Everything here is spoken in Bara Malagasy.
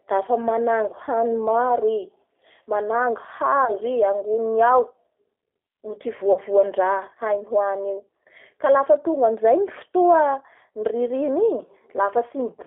dafa manango hany maro i, manango hazo i, agnonony ao ny kivoavoandraha hainy hohany io ka lafa tonga amizay ny fotoa ny ririny igny lafa tsy